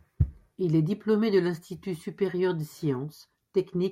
Il est diplômé de l'Institut supérieur des sciences, techniques